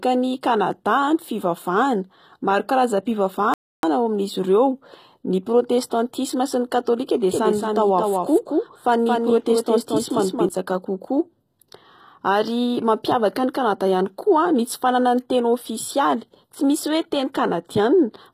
an'i Canada ny fivavahana, maro karazam-pivavahana ao amin'izy ireo. Ny protestantisme sy catholique de samy hita ao avokoa. Fa ny protestantisme no betsaka kokoa. Ary mampiavaka an'i Canada ihany koa ny tsy fananany teny ofisialy: tsy misy hoe teny canadianina